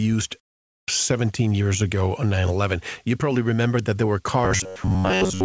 used 17 years ago on 9 11? You probably remember that there were cars miles away